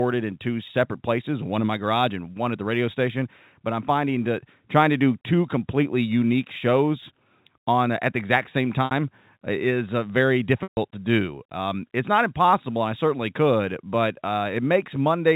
recorded in two separate places, one in my garage and one at the radio station. But I'm finding that trying to do two completely unique shows on at the exact same time uh, is uh, very difficult to do. Um, it's not impossible, I certainly could, but uh, it makes Monday